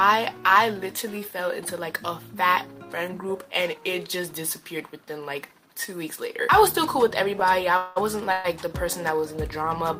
lie i literally fell into like a fat friend group and it just disappeared within like two weeks later. I was still cool with everybody. I wasn't like the person that was in the drama,